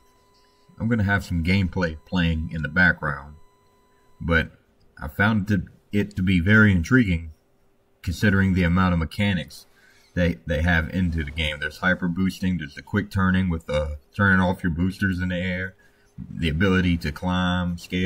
I'm going to have some gameplay playing in the background, but I found it to, it to be very intriguing considering the amount of mechanics they they have into the game. There's hyper boosting. There's the quick turning with uh, turning off your boosters in the air. The ability to climb, scale